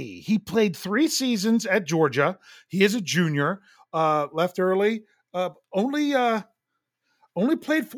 he played three seasons at Georgia. He is a junior, uh, left early. Uh, only uh, only played four